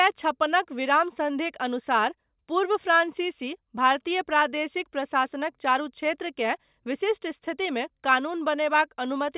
सए छप्पनक विराम सन्धिक अनुसार, पूर्व फ्रांसीसी, भारतीय प्रादेशिक प्रशासनक चारू क्षेत्रकेँ, विशिष्ट स्थितिमे, कानून बनयबाक अनुमति